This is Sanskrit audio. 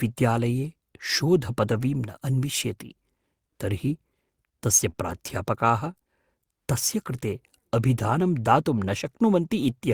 विश्वविद्यालये शोधपदवीं न अन्विष्यति तर्हि तस्य प्राध्यापकाः तस्य कृते अभिधानं दातुं न शक्नुवन्ति इत्यहं